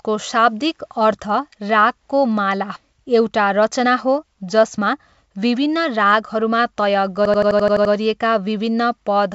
शाब्दिक अर्थ रागको माला एउटा रचना हो जसमा विभिन्न रागहरूमा तय गरिएका विभिन्न